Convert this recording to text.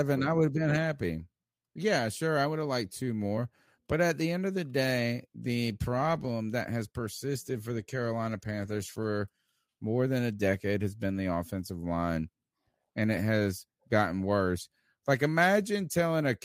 seven, I would have been happy. Yeah, sure, I would have liked two more. But at the end of the day, the problem that has persisted for the Carolina Panthers for more than a decade has been the offensive line. And it has gotten worse. Like imagine telling a